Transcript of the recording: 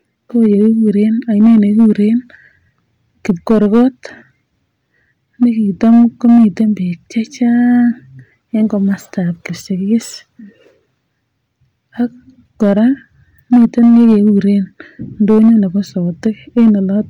koyekikuren anan ko ainet nekikuren kibkorkot nikitam komiten bek chechang en komasta ab kipsigis AK koraa komiten yekekuren ndonyo Nebo sotik yoton